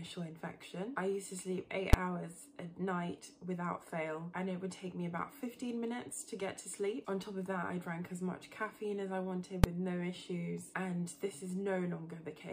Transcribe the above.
initial infection. I used to sleep eight hours a night without fail and it would take me about 15 minutes to get to sleep. On top of that, I drank as much caffeine as I wanted with no issues and this is no longer the